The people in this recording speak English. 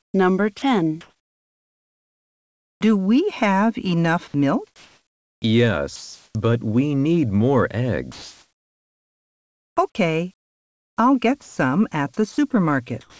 Number 10. Do we have enough milk? Yes, but we need more eggs. Okay, I'll get some at the supermarket.